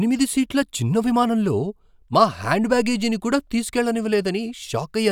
ఎనిమిది సీట్ల చిన్న విమానంలో మా హ్యాండ్ బ్యాగేజీని కూడా తీసుకెళ్లనివ్వలేదని షాకయ్యాను!